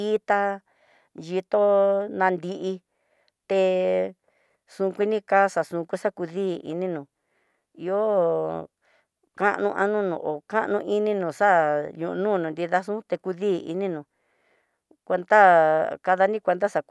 itá xhiton nanri te xukuini kaxa xunxakudii ininó ihó kano anono, kano ini noxaá ñonono nrida yuté kudi ininó, cuenta kadani cuenta xaku